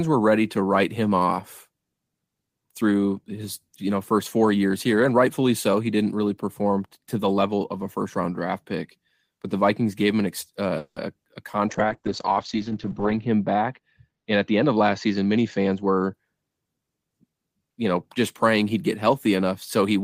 were ready to write him off through his you know first four years here, and rightfully so. He didn't really perform to the level of a first round draft pick, but the Vikings gave him an ex- uh, a contract this offseason to bring him back. And at the end of last season, many fans were, you know, just praying he'd get healthy enough so he